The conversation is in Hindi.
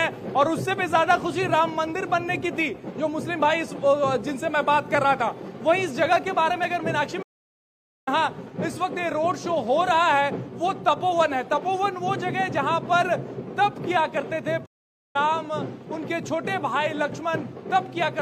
हैं और उससे भी ज्यादा खुशी राम मंदिर बनने की थी जो मुस्लिम भाई जिनसे मैं बात कर रहा था वहीं इस जगह के बारे में अगर मीनाक्षी मैं जहां इस वक्त ये रोड शो हो रहा है वो तपोवन है तपोवन वो जगह जहां पर तप किया करते थे राम उनके छोटे भाई लक्ष्मण तप किया